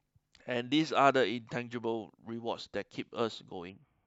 and these are the intangible rewards that keep us going